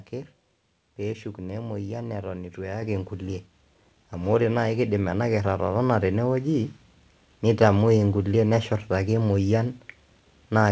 kerr pee eshuk naa emoyian eton itu eyaki nkulie amu ore naai kiidim ena kerr atotona tenewueji nitamuoi nkulie neshurtaki emoyian naa